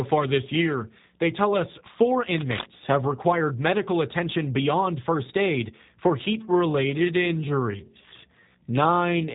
far this year, they tell us four inmates have required medical attention beyond first aid for heat related injuries. Nine